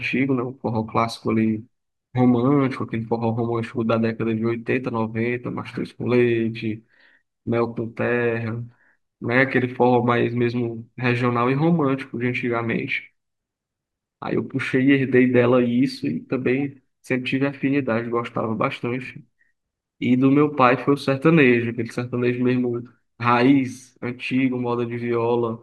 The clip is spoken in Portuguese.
antigo, né? O forró clássico ali, romântico, aquele forró romântico da década de oitenta noventa Mastruz com Leite, Mel com Terra, né? Aquele forró mais mesmo regional e romântico de antigamente. Aí eu puxei e herdei dela isso e também sempre tive afinidade, gostava bastante. E do meu pai foi o sertanejo, aquele sertanejo mesmo raiz, antigo, moda de viola,